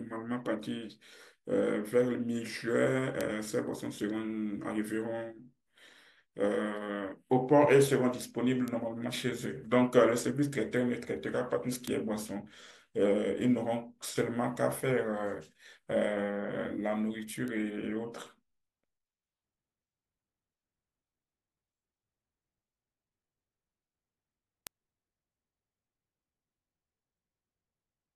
normalement, à partir euh, vers le mi-juin, euh, ces boissons seront, arriveront euh, au port et seront disponibles normalement chez eux. Donc, euh, le service traiteur ne traitera pas tout ce qui est boisson. Euh, ils n'auront seulement qu'à faire euh, euh, la nourriture et et autres.